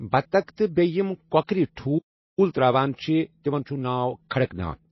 بطخ تہِ بییٚہ یِم کۄکرِ ٹھوٗل تراوان چھِ تمن چھُ ناو کھڑکناتھ